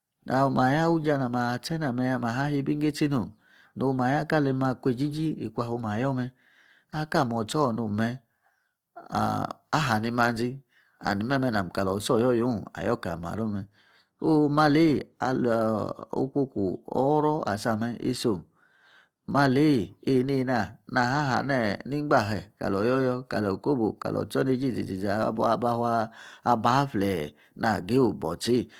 na yoma yaa. uja na maa tche na me'ya. maa’ heibing ingeitsihom na homa yaa akli makuei jiji ikuha oma yoor me’ aka mo’ otso nom me'. aa’ aha nin manzi. and me’ me’ nam kaloor itsii oyoor yung ayoor dei kali maro me'. oo’ ma lei yi alo okwo ku. oro asa me isom. ma lei eneina aha ne hin gba she'. kalo yoyoor kali okobo kali otso neijei izizi ziza abaa ba ba waa a’ bua flue'. na ga ye oboor etei